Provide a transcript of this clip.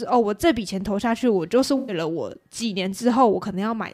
哦，我这笔钱投下去，我就是了我几年之后我可能要买